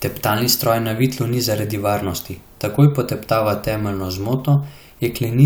Teptalni stroj na vitlu ni zaradi varnosti, takoj poteptava temeljno zmoto, jeklenica